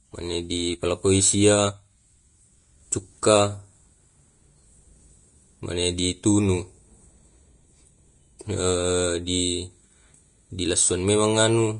dipaccokan cuka ladang di